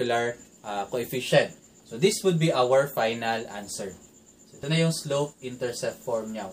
uh, coefficient. So this would be our final answer. So ito na yung slope-intercept form niya.